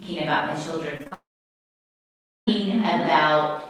about my children's thinking mm, mm-hmm. about,